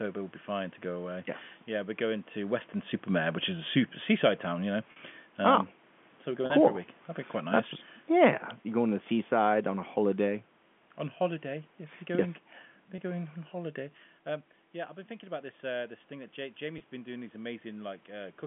will be fine to go away. Yes, yeah, we're going to Weston-super-Mare, which is a super seaside town, you know. Ah. Um, ah so we're going cool. there for a week. That'd be quite nice. That's just, yeah, you going to the seaside on a holiday. On holiday, yes, we're going. Yes. We're going on holiday. Um, yeah, I've been thinking about this uh, this thing that Jamie's been doing these amazing like uh,